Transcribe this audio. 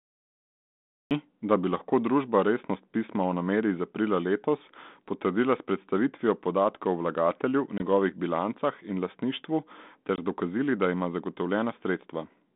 da bi lahko družba resnost pisma o nameri iz aprila letos potrdila s predstavitvijo podatkov o vlagatelju, njegovih bilancah in lastništvu ter z dokazili, da ima zagotovljena sredstva.